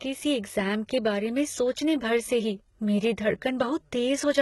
किसी एक्ज़ाम के बारे में सोचने भर से ही मेरी धड़कन बहुत तेज हो